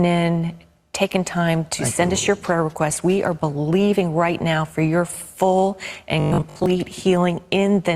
in, taken time to Thank send you. us your prayer requests, we are believing right now for your full and complete healing in the